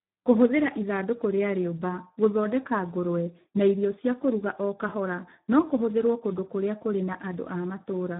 Kũhũthĩra ithandũkũ cia rĩũmba gũthondeka ngũrwe na irio cia kũruga o kahora no kũhũthĩrũo kũndũ kũrĩa kũrĩ andũ a matũũra.